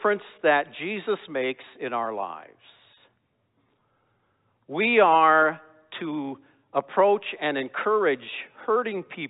difference that Jesus makes in our lives. We are to approach and encourage hurting